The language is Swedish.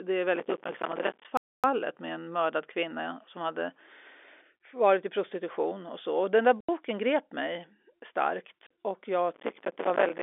det väldigt uppmärksammade rättsfallet med en mördad kvinna som hade varit i prostitution och så. Och den där boken grep mig starkt och jag tyckte att det var väldigt